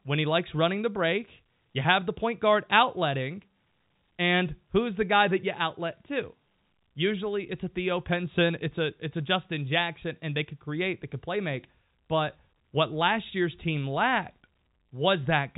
when he likes running the break, you have the point guard outletting, and who's the guy that you outlet to? Usually it's a Theo Pinson, it's a it's a Justin Jackson, and they could create, they could play make. But what last year's team lacked was that